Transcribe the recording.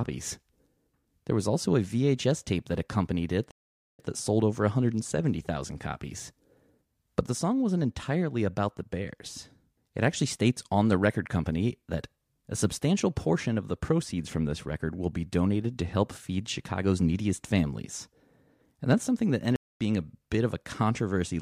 copies. There was also a VHS tape that accompanied it that sold over 170,000 copies. But the song wasn't entirely about the Bears. It actually states on the record company that a substantial portion of the proceeds from this record will be donated to help feed Chicago's neediest families. And that's something that ended being a bit of a controversy